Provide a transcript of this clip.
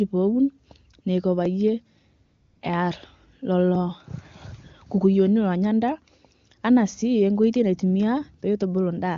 pooun neko payie ear lolo kukuyoni lonyaa ndaa, anaa sii nkoitei naitumia petubulu ndaa